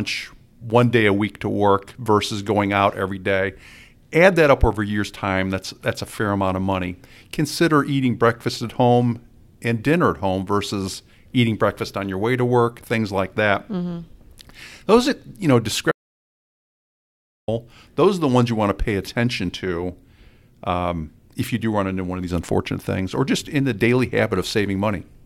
lunch one day a week to work versus going out every day? Add that up over a year's time. That's that's a fair amount of money. Consider eating breakfast at home and dinner at home versus eating breakfast on your way to work, things like that. Mm-hmm. Those are, you know discretionary control. Those are the ones you want to pay attention to. Um, if you do run into one of these unfortunate things, or just in the daily habit of saving money.